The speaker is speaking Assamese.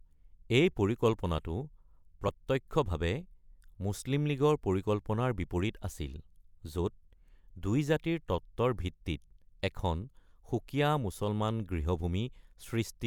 এই পৰিকল্পনাটো প্ৰত্যক্ষভাৱে মুছলিম লীগৰ পৰিকল্পনাৰ বিপৰীত আছিল, য’ত দুই-জাতিৰ তত্ত্বৰ ভিত্তিত এখন সুকীয়া মুছলমান গৃহভূমি সৃষ্টিৰ